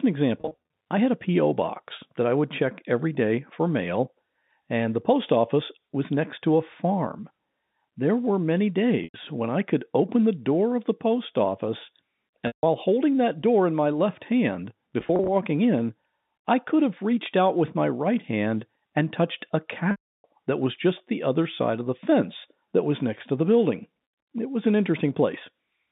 an example I had a P.O. box that I would check every day for mail, and the post office was next to a farm. There were many days when I could open the door of the post office, and while holding that door in my left hand before walking in, I could have reached out with my right hand and touched a cow that was just the other side of the fence that was next to the building. It was an interesting place.